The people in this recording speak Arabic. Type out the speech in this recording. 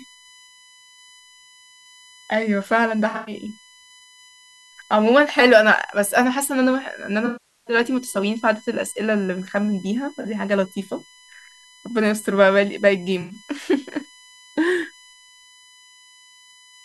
ايوه فعلا ده حقيقي عموما حلو انا بس انا حاسه ان انا وح... ان انا دلوقتي متساويين في عدد الاسئله اللي بنخمن بيها فدي حاجه لطيفه ربنا يستر بقى باقي باقي الجيم